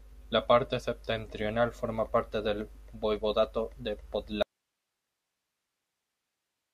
La parte septentrional forma parte del Voivodato de Podlaquia.